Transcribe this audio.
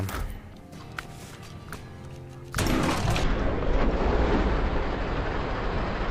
him.